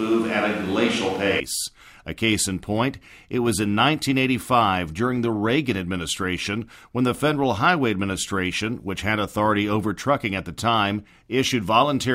move at a glacial pace. A case in point, it was in 1985 during the Reagan administration when the Federal Highway Administration, which had authority over trucking at the time, issued voluntary